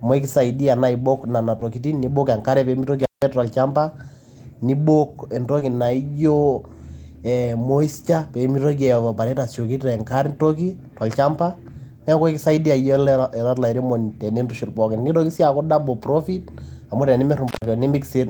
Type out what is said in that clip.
Amu keisaidia naa abok inenatokitin neibok enkare pee meitoki akwet tolchamba, neibok entoki naijo moisture pee meitoki aievaporate te asioki tolchamba neaku ekisaidia ira olairemoni tenintushul pooki. Neitoki sii aaku double profit amu tenimir empoosho nimir